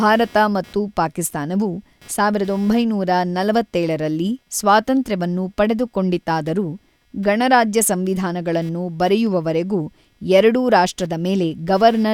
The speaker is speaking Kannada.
ಭಾರತ ಮತ್ತು ಪಾಕಿಸ್ತಾನವು ಸಾವಿರದ ಒಂಬೈನೂರ ನಲವತ್ತೇಳರಲ್ಲಿ ಸ್ವಾತಂತ್ರ್ಯವನ್ನು ಪಡೆದುಕೊಂಡಿತಾದರೂ, ಗಣರಾಜ್ಯ ಸಂವಿಧಾನಗಳನ್ನು ಬರೆಯುವವರೆಗೂ ಎರಡೂ ರಾಷ್ಟ್ರದ ಮೇಲೆ